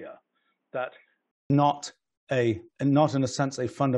that is not a, not in a sense, a